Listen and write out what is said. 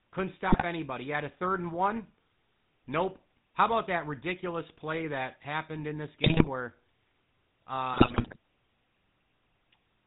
couldn't stop anybody. He had a third and one. Nope. How about that ridiculous play that happened in this game where um